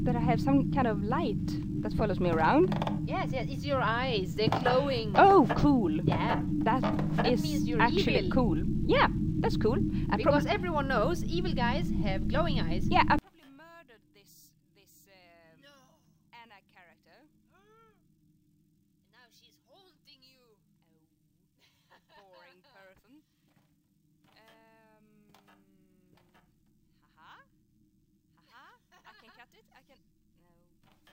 that I have some kind of light that follows me around. Yes, yes, it's your eyes. They're glowing. Oh, cool. Yeah. That, that is actually evil. cool. Yeah, that's cool. I because everyone knows evil guys have glowing eyes. Yeah, I probably murdered this this um, no. Anna character. and now she's haunting you. Oh, boring person. Uh, um, haha? Haha? I can cut it? I can... No.